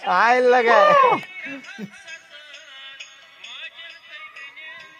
ओए लगा